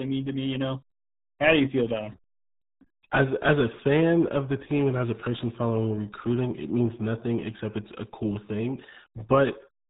mean to me? You know, how do you feel about them? as as a fan of the team and as a person following recruiting, it means nothing except it's a cool thing. But